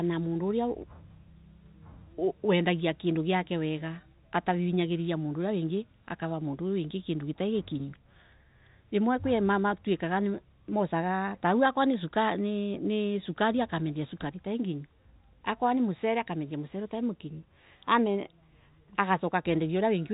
na mundu wendagia kindu giake wega ataririnyaga mundu aria wingi akava mundu kindu gitai gikunyu rimwe ki amwe mosaga ta riu wakorwa ni sukari akamenderia atai nginyu akorwo ni mucere atai mukunyu agacoka akenderia wing